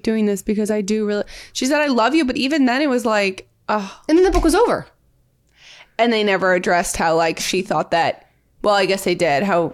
doing this because I do really. She said, I love you. But even then, it was like, oh. And then the book was over. And they never addressed how, like, she thought that, well, I guess they did, how